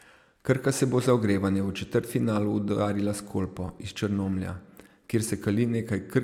Krka se bo za ogrevanje v četrtfinalu udarila s Kolpo iz Črnomlja, kjer se kali nekaj